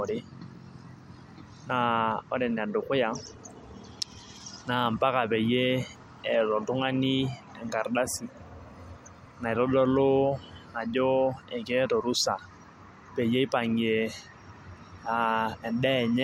naa ore ene dukuya naa mpaka peyie eeta oltungani enkardasi, naitodolu ajo ekeeta orusa, peyie eipangie edaa enye,